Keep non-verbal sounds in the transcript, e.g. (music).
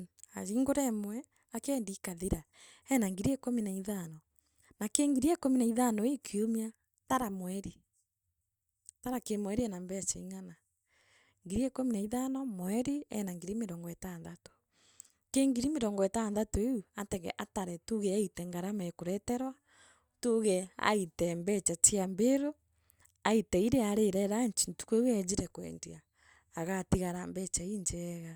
ariingura imwe akeendia ikathia, ena ngin ikumi na ithano na kii ngiri ikumi na ithano ii kiumia tara mweri, tara kii mweri ena mbecha ing’ana, ngiri ikumi na ithano mweri ena ngiri mirongo itantatu, kii ngiri mirongo itantatu iu atege (hesitation) atare tuge aite ngarama ee kureterwa, tuuge aite mbecha cha bale aite irta arire lunch ntuku iu ya kwendia, agatigara aa mbicha (hesitation) injeega